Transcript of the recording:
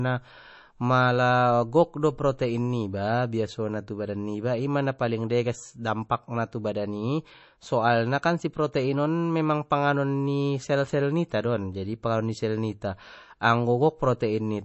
mala gok do protein niba biasona tu badan niba ima na paling deges dampak na tu badan i soalna kan si protein on memang panganon ni sel sel nita don jadi panganon ni sel nita anggo gok protein nita